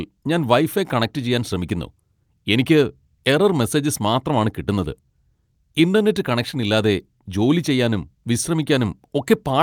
ഞാൻ വൈഫൈ കണക്റ്റുചെയ്യാൻ ശ്രമിക്കുന്നു, എനിക്ക് എറർ മെസ്സേജസ് മാത്രമാണ് കിട്ടുന്നത് . ഇന്റർനെറ്റ് കണക്ഷൻ ഇല്ലാതെ ജോലി ചെയ്യാനും വിശ്രമിക്കാനും ഒക്കെ